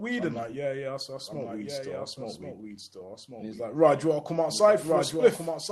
weed and that?" So I'm like, "Yeah, yeah, I, I smoke weed still. I smoke weed." And he's like, "Right, you want to come outside for a spliff?"